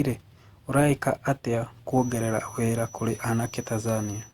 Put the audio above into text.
rii, Uraiika atia kûongerera wira kurĩ aanake Tanzania?